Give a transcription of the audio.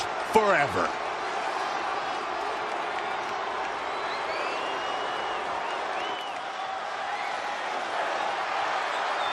forever.